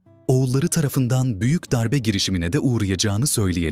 oğulları tarafından büyük darbe girişimine de uğrayacağını söyleyelim.